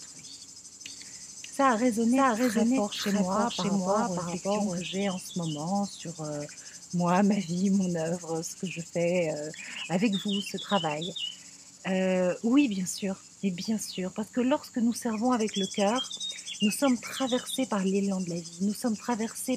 d'autrui. Ça a résonné très fort chez moi par rapport aux réflexions que j'ai en ce moment sur euh, moi, ma vie, mon œuvre, ce que je fais euh, avec vous, ce travail. oui, bien sûr, et bien sûr, parce que lorsque nous servons avec le cœur, nous sommes traversés par l'élan de la vie, nous sommes traversés